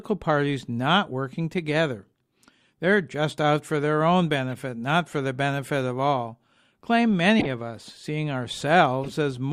parties not working together. They're just out for their own benefit, not for the benefit of all, claim many of us, seeing ourselves as